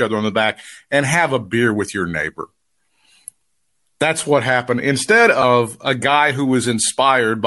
other on the back and have a beer with your neighbor? That's what happened. Instead of a guy who was inspired